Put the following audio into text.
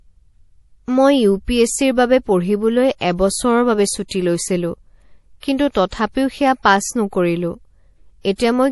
মই U P S C ৰ বাবে পঢ়িবলৈ এবছৰৰ বাবে ছুটী লৈছিলোঁ কিন্তু তথাপিও সেয়া পাছ নকৰিলোঁ। এতিয়া মই